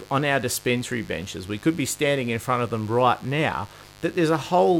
on our dispensary benches, we could be standing in front of them right now, that there's a whole